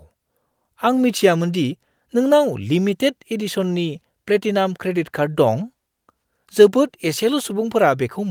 आं मिथियामोन दि नोंनाव लिमिटेड एडिशननि प्लेटिनाम क्रेडिट कार्ड दं। जोबोद एसेल' सुबुंफोरा बेखौ